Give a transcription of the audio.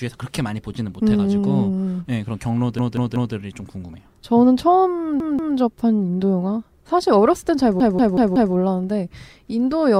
주위에서 그렇게 많이 보지는 못해가지고 음. 네, 그런 경로들이 좀 궁금해요. 저는 처음 접한 인도 영화. 사실 어렸을 땐 잘 몰랐는데 인도